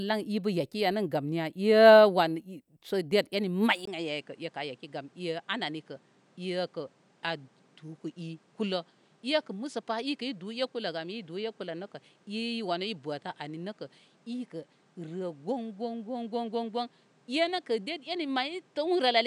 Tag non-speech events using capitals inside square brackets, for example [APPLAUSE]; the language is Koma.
aybə yaki yan, gam niya é wan sə date eni may ən ay. Gam e anə anikə é a du ɨ kulə. [UNINTELLIGIBLE] e kə məsəpá ɨ kə i duy é kulə gamɨ du ekulə nəkə i wanə i bətə ani nəkə i kə rə goŋ goŋ goŋ. E nəkə date eni mayi in tə inrəl ali